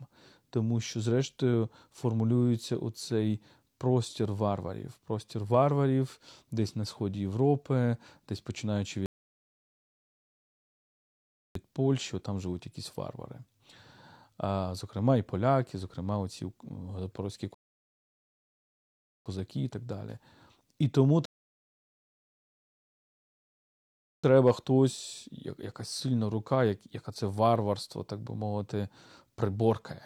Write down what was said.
Тому що, зрештою, формулюється оцей простір варварів. Простір варварів десь на сході Європи, десь починаючи від Польщі, там живуть якісь варвари. Зокрема, і поляки, зокрема, оці е, запорозькі козаки і так далі. І тому треба хтось, якась сильна рука, яка це варварство, так би мовити, приборкає.